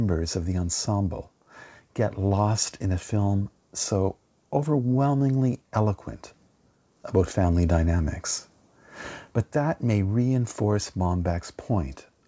members of the ensemble get lost in a film so overwhelmingly eloquent about family dynamics. But that may reinforce Baumbach's point